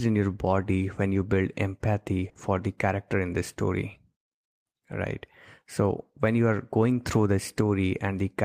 in your body when you build empathy for the character in the story. Right. So, when you are going through the story and the